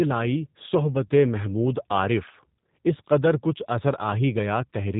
لائی صحبتِ محمودؔ عارفؔ اس قدر کچھ اثر آ ہی گیا تحریر